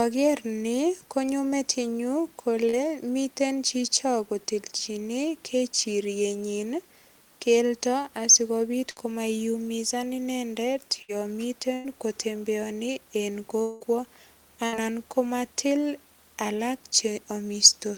Ngoger ni konyo metinyu kole mite chocho kotilchine kechirienyin keldo asigopit koiyumisan inendet yon miten kotembeani en kokwo anan komatil alak che amistos